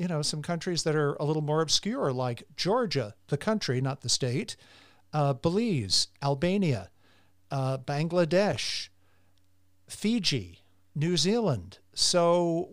you know some countries that are a little more obscure, like Georgia, the country, not the state, uh, Belize, Albania, uh, Bangladesh, Fiji, New Zealand. So